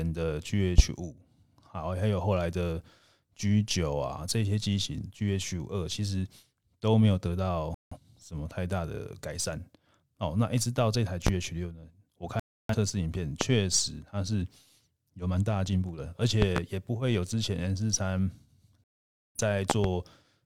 的 G H 五，好还有后来的 G 九啊这些机型 G H 五二其实都没有得到什么太大的改善哦。那一直到这台 G H 六呢，我看测试影片，确实它是有蛮大的进步的，而且也不会有之前 N 三在做。